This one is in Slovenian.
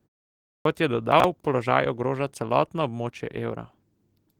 Kot je dodal, položaj ogroža celotno območje evra.